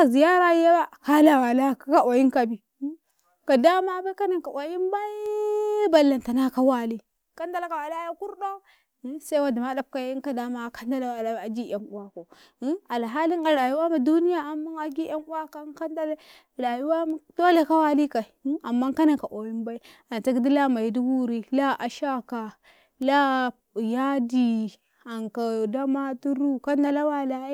ziyarayine baya kala wala kaka oyimkobi kada ma bai kaka oyim baiiii ballentana ka wali, kandalako walaye kurdok-kurdok sai wadima tanka dama kadala wala a gita 'yan uwa alhalin arayuwa ma duniya ayan agi dan uwako ye dolai ko ka wali kai amman kana ka oyinm bai ancai gidi la maiduguri, la ashaka la yadi anko damaturu kadalo wala